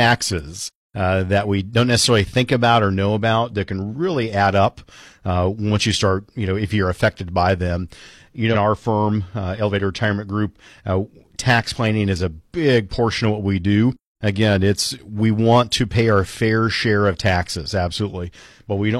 taxes uh, that we don't necessarily think about or know about that can really add up uh, once you start, you know, if you're affected by them. You our firm, uh, Elevated Retirement Group, uh, tax planning is a big portion of what we do. Again, it's we want to pay our fair share of taxes, absolutely, but we don't